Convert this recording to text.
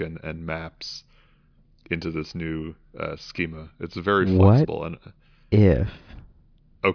and, and maps into this new uh, schema. It's very flexible. What and uh, if